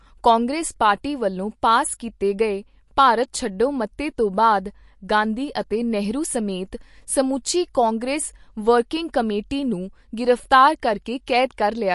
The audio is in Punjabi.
ਕਾਂਗਰਸ ਪਾਰਟੀ ਵੱਲੋਂ ਪਾਸ ਕੀਤੇ ਗਏ ਭਾਰਤ ਛੱਡੋ ਮਤੇ ਤੋਂ ਬਾਅਦ, ਗਾਂਧੀ ਅਤੇ ਨਹਿਰੂ ਸਮੇਤ ਸਮੁੱਚੀ ਕਾਂਗਰਸ ਵਰਕੀੰਗ ਕਮੇਟੀ ਨੂੰ ਗ੍ਰਿਫਤਾਰ ਕਰ ਕੇ ਕੈਦ ਕਰ ਲਿਆ